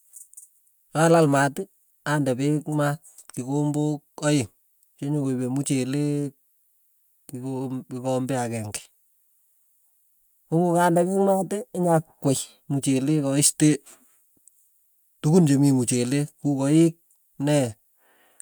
kakolal maat, ande peek maat kikombok aeng' chenyokoipe mchelek kiko kikombe akeng'e, ko kokande peek maat, nyakwei mchelek aiste tukun chemii mchelek ku koik ne,